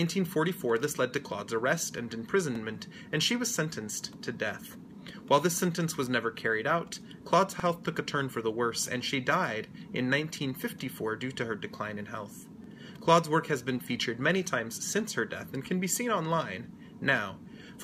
1944, this led to Claude's arrest and imprisonment, and she was sentenced to death. While this sentence was never carried out, Claude's health took a turn for the worse, and she died in 1954 due to her decline in health. Claude's work has been featured many times since her death and can be seen online now.